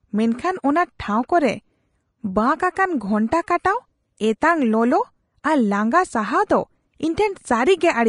ᱢᱮᱱᱠᱷᱟᱱ ᱚᱱᱟ ᱴᱷᱟᱶ ᱠᱚᱨᱮ ᱵᱟᱸᱠ ᱟᱠᱟᱱ ᱜᱷᱚᱱᱴᱟ ᱠᱟᱴᱟᱣ, ᱮᱛᱟᱜ ᱞᱚᱞᱚ ᱟᱨ ᱞᱟᱸᱜᱟ ᱥᱟᱦᱟᱣ ᱫᱚ ᱤᱧᱴᱷᱮᱱ ᱥᱟᱹᱨᱤᱜᱮ